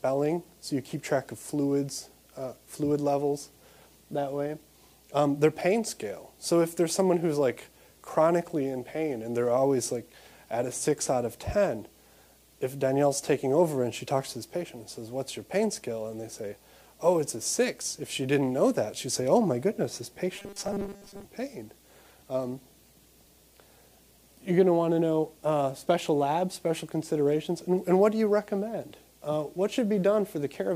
expelling. So you keep track of fluids, uh, fluid levels that way. Um, their pain scale. So if there's someone who's like chronically in pain and they're always like at a six out of 10, if Danielle's taking over and she talks to this patient and says, What's your pain scale? And they say, Oh, it's a six. If she didn't know that, she'd say, Oh my goodness, this patient suddenly is in pain. Um, you're going to want to know uh, special labs, special considerations, and, and what do you recommend? Uh, what should be done for the care of